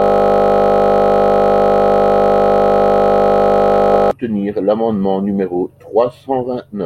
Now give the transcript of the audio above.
parole soutenir l’amendement numéro trois cent vingt-neuf.